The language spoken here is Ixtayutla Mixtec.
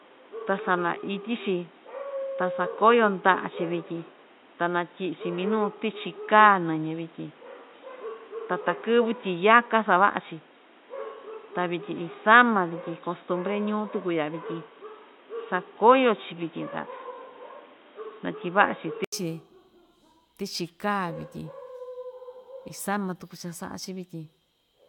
ta sana ityi‑chi ta sakoyo ndaꞌa‑chi vityin ta natyiꞌi‑chi minuu tichi kaa nɨñɨ vityin ta takɨvɨ tyi yaka savaꞌa‑chi ta vityin isama vityin costumbri ñuu tuku ya vityin sakoyo‑chi vityin ta natyivaꞌa‑chi tichi tichi kaa vityin, isama tuku cha saꞌa‑chi vityin